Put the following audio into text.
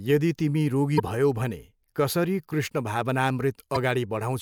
यदि तिमी रोगी भयौ भने कसरी कृष्णभावानामृत अगाडी बढाउँछौ?